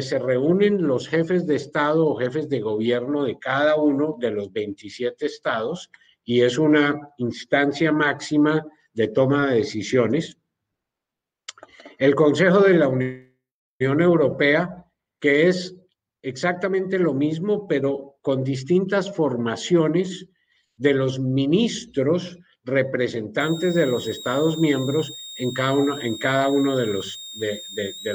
se reúnen los jefes de Estado o jefes de gobierno de cada uno de los 27 estados y es una instancia máxima de toma de decisiones. El Consejo de la Unión Europea, que es exactamente lo mismo, pero con distintas formaciones de los ministros representantes de los Estados miembros en cada uno, en cada uno de, los, de, de